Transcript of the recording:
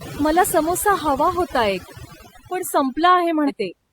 मला समोसा हवा होता एक, पण संपला आहे म्हणाले ते.